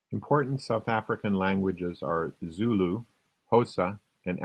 Important South African languages are Zulu, Xhosa and